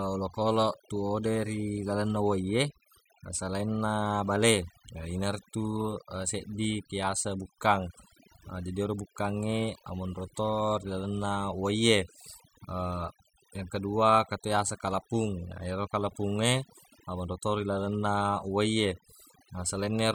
olokoloq tuwo de ri lalenna uwaiye salainna bale inaritu seddi engka yaseng bukkang jadi ero bukkangnge omonro to ri lalenna uwaiye yang kedua engka yaseng kalapung na yero kalapungnge monro to ri lalenna uwaiye na salainna